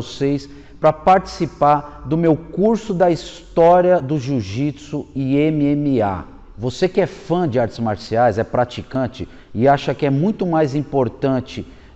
vocês para participar do meu curso da história do jiu-jitsu e MMA. Você que é fã de artes marciais, é praticante e acha que é muito mais importante